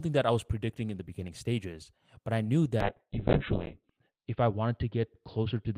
something that I was predicting in the beginning stages, but I knew that eventually, if I wanted to get closer to